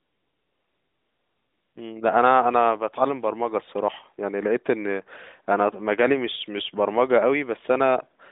مم، لا انا انا بتعلم برمجه الصراحه يعني لقيت ان انا مجالي مش مش برمجه قوي بس انا